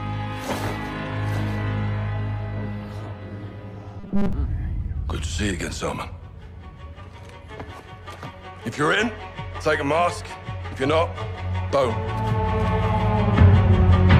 Good to see you again, Salman. If you're in, take a mask. If you're not, boom.